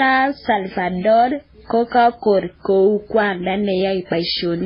Arap alvador kokaror kou kwanda neyae paishonik